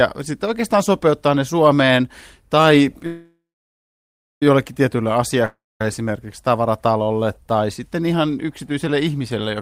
sitten oikeastaan sopeuttaa ne Suomeen tai jollekin tietylle asiakkaalle, esimerkiksi tavaratalolle tai sitten ihan yksityiselle ihmiselle,